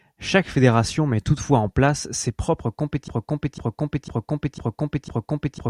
Chaque fédération met toutefois en place ses propres compétitions